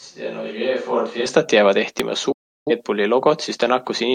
Sebastien Ogier' Ford Fiestat jäävad ehtima Red Bulli logod, siis Tänaku